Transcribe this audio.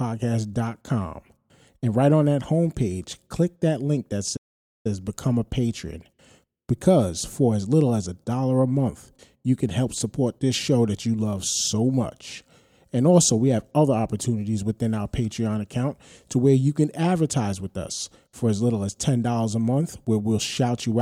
star5podcast.com. And right on that homepage, click that link that says Become a Patron. Because for as little as a dollar a month, you can help support this show that you love so much. And also, we have other opportunities within our Patreon account to where you can advertise with us for as little as $10 a month, where we'll shout you